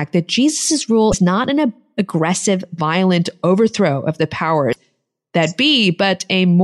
that Jesus' rule is not an aggressive, violent overthrow of the powers that be, but a